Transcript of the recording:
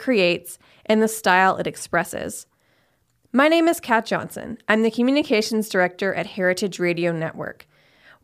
creates and the style it expresses. My name is Kat Johnson. I'm the Communications Director at Heritage Radio Network.